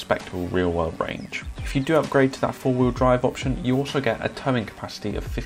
respectable real world range. If you do upgrade to that four wheel drive option, you also get a towing capacity of